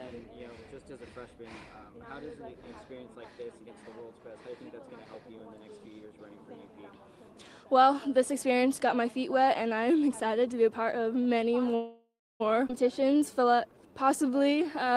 then, you know, just as a freshman, um, how does an experience like this against the world's best? How do you think that's going to help you in the next few years running for UP? Well, this experience got my feet wet, and I'm excited to be a part of many more competitions, possibly uh,